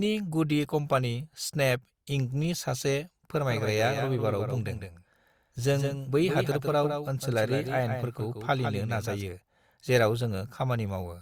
गुदि company Snap, इंकनि सासे फोरमायग्राया रबिबाराव बुंदों, "जों बै हादोरफोराव ओनसोलारि आयेनफोरखौ फालिनो नाजायो जेराव जोङो खामानि मावो"।